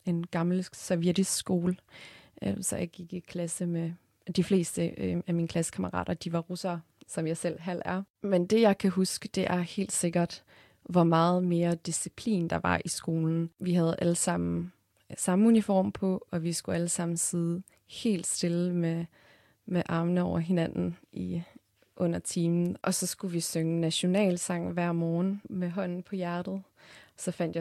en gammel sovjetisk skole. Øh, så jeg gik i klasse med de fleste øh, af mine klassekammerater, de var russere, som jeg selv halv er. Men det, jeg kan huske, det er helt sikkert hvor meget mere disciplin der var i skolen. Vi havde alle sammen øh, samme uniform på, og vi skulle alle sammen sidde helt stille med, med armene over hinanden i under timen. Og så skulle vi synge nationalsang hver morgen med hånden på hjertet. Så fandt